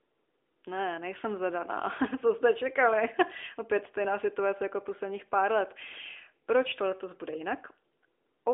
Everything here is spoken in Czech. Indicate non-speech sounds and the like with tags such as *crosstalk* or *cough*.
Ne, nejsem zadaná. *laughs* Co jste čekali? *laughs* Opět stejná situace jako posledních pár let. Proč to letos bude jinak?